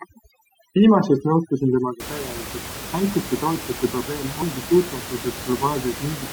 Viimases nõustusin temaga täielikult - väikeste tootjate probleem ongi suutmatuses globaalseid